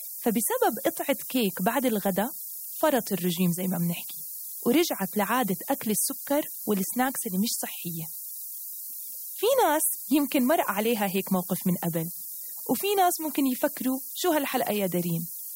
فبسبب قطعة كيك بعد الغداء فرط الرجيم زي ما بنحكي ورجعت لعادة أكل السكر والسناكس اللي مش صحية في ناس يمكن مر عليها هيك موقف من قبل وفي ناس ممكن يفكروا شو هالحلقة يا دارين